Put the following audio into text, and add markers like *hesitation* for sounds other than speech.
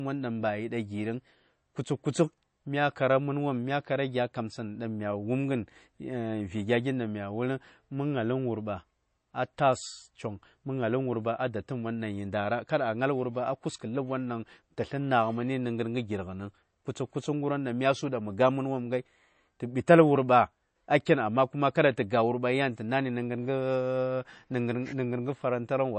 won ɗaŋ ba yi ɗa gi:riŋ, kutsuk-kutsuk, mya kara mən wopm, mya kara gya kamtsan, in mya wumgən, vi: gya gin ɗaŋ mya wullən, mə̀ ŋalən wurɓa a ta:s coŋ; mə̀ ŋalən wurɓa a datəm won ɗaŋ yi nda:ra. Kar a ŋal wurɓa a kuskə ləbwon ɗaŋ wo slən ɲgh məni nə gəngə girghən nəŋ. Kutsuk-kutsuk ngərwon ɗaŋ mya su: mə ga: mənwopm ngai, tə ɓital wurɓa a ken, amma kuma kada tə ga: wurɓa yan tə na̱ nə gəngə *hesitation* nə gəngə farantaghən